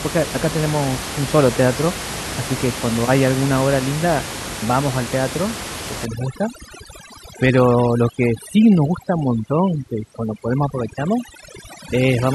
porque acá tenemos un solo teatro, así que cuando hay alguna obra linda vamos al teatro porque nos gusta, pero lo que sí nos gusta un montón, que cuando podemos aprovechamos, es vamos